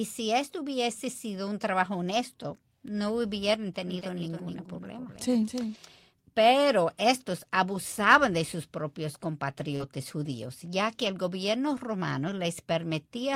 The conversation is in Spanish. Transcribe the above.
si esto hubiese sido un trabajo honesto, no hubieran tenido ningún problema. Sí. Pero estos abusaban de sus propios compatriotas judíos, ya que el gobierno romano les permitía